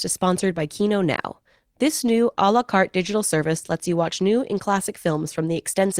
is sponsored by Kino Now. This new a la carte digital service lets you watch new and classic films from the extensive